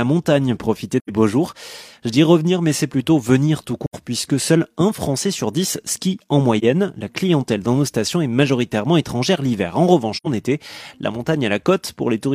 montagne, profiter beaux jours. Je dis revenir, mais c'est plutôt venir tout court, puisque seul un Français sur dix skie en moyenne. La clientèle dans nos stations est majoritairement étrangère l'hiver. En revanche, en été, la montagne à la côte pour les touristes